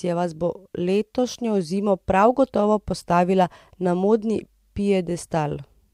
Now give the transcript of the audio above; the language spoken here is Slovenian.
vas bo letošnjo zimo prav gotovo postavila na modni piedestal.